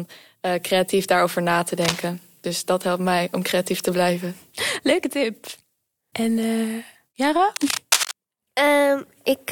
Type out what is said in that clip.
creatief daarover na te denken. Dus dat helpt mij om creatief te blijven. Leuke tip. En Jara? Yara? Ehm, ik